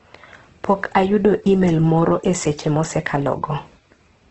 Pok ayudo imel moro e seche mosekalo go.